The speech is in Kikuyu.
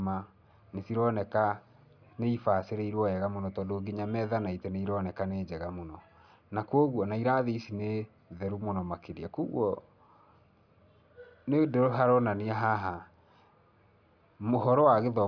nĩ cironeka nĩ ibacĩrĩrwo wega mũno tondũ nginya metha na itĩ nĩ ironeka nĩ njega mũno, na kwoguo, na irathi ici nĩ theru mũno makĩria. Kwoguo nĩ ũndũ haronania haha maũhoro wa gĩthomo